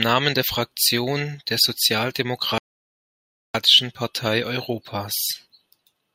Namen der Fraktion der Sozialdemokratischen Partei Europas.